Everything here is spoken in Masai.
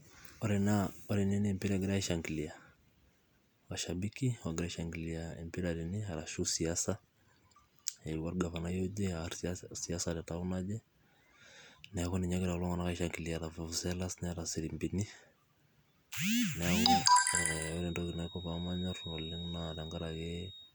ore ene naa empira egirae, aeshangilia, mashabiki, oogira aeshankilia, empira tene arashu siasa, eewuo orgafanai aas siasa te nkop naje, neeku ninche egira kulo tung'anak aishankilia te fufusela. neeta sirimpini, ore entoki naiko pee manyor oleng' naa tenkaraki